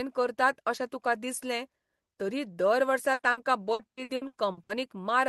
करतात अशें तुका दिसलें, तरी दर वर्सा तांकां बडटी दिवप कंपनीक मारक